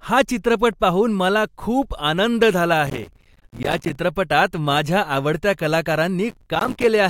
हा चित्रपट पाहून मला खूप आनंद झाला आहे. या चित्रपटात माझ्या आवडत्या कलाकारांनी काम केले